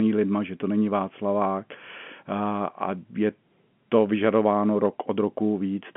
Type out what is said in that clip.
lidma, že to není Václavák a, a je to vyžadováno rok od roku víc.